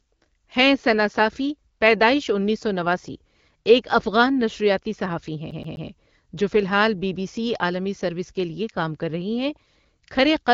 ہیں ثناء صافی پیدائش انیس سو نواسی ایک افغان نشریاتی صحافی ہیں، جو فی الحال بی بی سی عالمی سروس کے لیے کام کر رہی ہیں کھرے